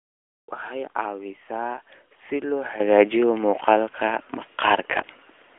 Waxay caawisaa si loo hagaajiyo muuqaalka maqaarka.